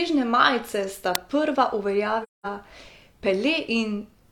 majice sta prva uveljavila Pele in